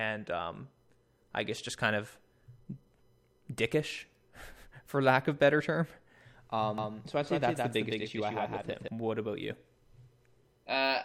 and um, I guess just kind of dickish, for lack of better term. Um, so I'd say that's the biggest issue I had with him. What about you? Uh,